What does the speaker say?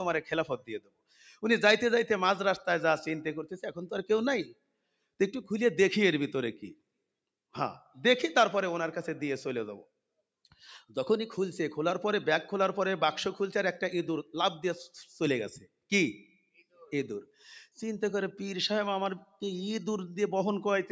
তোমার খেলাফত দিয়ে দেবো উনি যাইতে যাইতে মাঝ রাস্তায় যা চিনতে করতেছে এখন তো আর কেউ নাই তো একটু খুলে দেখি এর ভিতরে কি হ্যাঁ দেখি তারপরে ওনার কাছে দিয়ে চলে যাবো যখনই খুলছে খোলার পরে ব্যাগ খোলার পরে বাক্স খুলছে আর একটা ইঁদুর লাভ দিয়ে চলে গেছে কি ইঁদুর চিন্তা করে পীর সাহেব আমার ইঁদুর দিয়ে বহন করাইতেছে